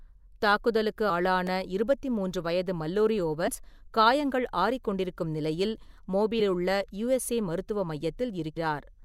தாக்குதலுக்கு ஆளான 23 வயது மல்லோரி ஓவன்ஸ், காயங்கள் ஆறிக்கொண்டிருக்கும் நிலையில் மோபிலிலுள்ள யூஎஸ்ஏ மருத்துவ மையத்தில் இருக்கிறார்.